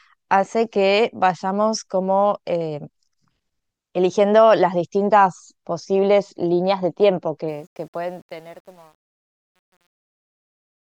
hace que vayamos como eh, eligiendo las distintas posibles líneas de tiempo que, que pueden tener como diferentes resultados.